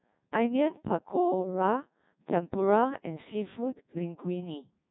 Onion Pakora Tempura and Seafood Linguine